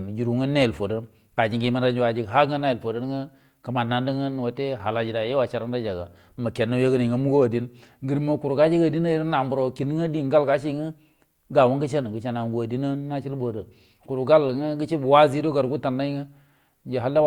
nel fodo yimidanja halla niji fodo kimani nandi nge ga yo a car re yo ga mu kenno yageramma adin kin adin no nge namuro ganga ceniga kuru gal nge gecubu waajiguo gar gutannai nge halla